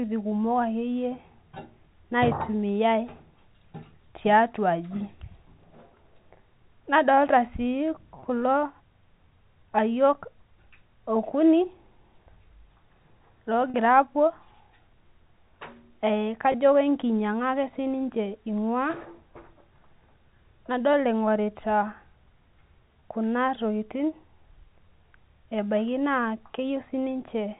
kumok naitumia tiatua aji nadolta si kulo ayiok okuni ogira apuo ajo enkinyannga ake ingua nadol ingorita kuna tokitin ebaki keyieu sinche